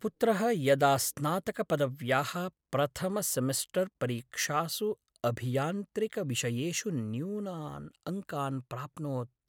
पुत्रः यदा स्नातकपदव्याः प्रथमसेमिस्टर्परीक्षासु अभियान्त्रिकविषयेषु न्यूनान् अङ्कान् प्राप्नोत्